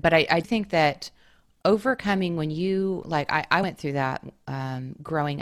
but I, I think that overcoming when you like I, I went through that um, growing